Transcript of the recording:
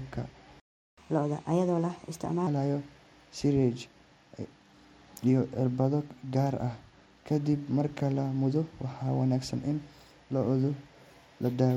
garabka lo’da iyadoo la isticmaalayo syringe iyo irbado gaar ah. Ka dib marka la mudo, waxaa wanaagsan in lo’da la